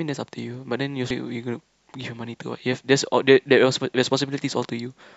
mean that's up to you but then you also where you where you gonna give your money to that's all that that respon~ responsibility is all to you